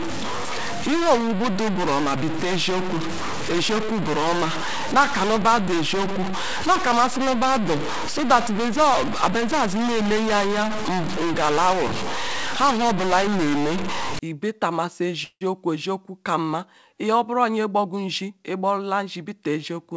ineh ewu budu borooma beteh eziokwu eziokwu nah kah basini bah du so that beh zeh zi neh ele anya ngala wuru nhahani obula ineh emeh ebeta musi eziokwu eziokwu eziokwu kah nma iyeoburo nyegborga izi igborla nzi ibeta eziokn-noh